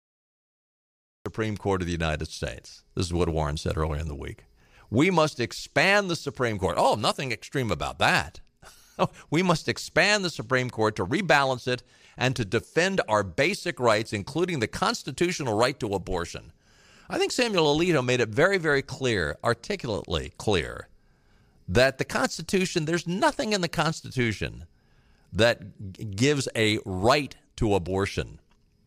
said, Supreme Court of the United States. This is what Warren said earlier in the week. We must expand the Supreme Court. Oh, nothing extreme about that. we must expand the Supreme Court to rebalance it and to defend our basic rights, including the constitutional right to abortion. I think Samuel Alito made it very, very clear, articulately clear, that the Constitution, there's nothing in the Constitution that gives a right to abortion.